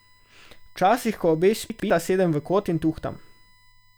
Včasih, ko obe spita, sedem v kot in tuhtam.